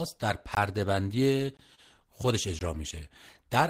در پرده بندی خودش اجرا میشه در